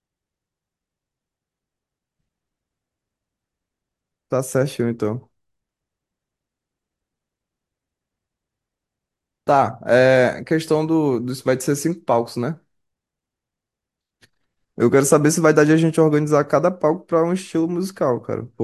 tá certinho, então. Tá, é, questão do, do. Vai ser cinco palcos, né? Eu quero saber se vai dar de a gente organizar cada palco para um estilo musical, cara.